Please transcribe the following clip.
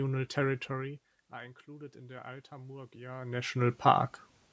territory are included in the Alta Murgia National Park.